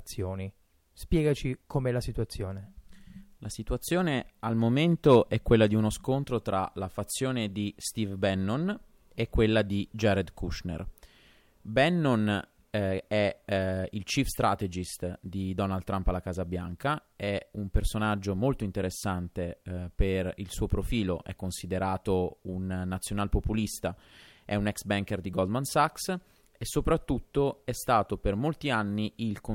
fazioni. Spiegaci com'è la situazione. La situazione al momento è quella di uno scontro tra la fazione di Steve Bannon e quella di Jared Kushner. Bannon eh, è eh, il chief strategist di Donald Trump alla Casa Bianca, è un personaggio molto interessante eh, per il suo profilo, è considerato un nazionalpopulista, è un ex banker di Goldman Sachs e soprattutto è stato per molti anni il